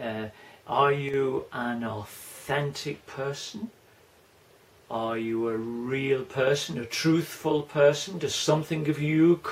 Uh, are you an authentic person? Are you a real person, a truthful person? Does something of you come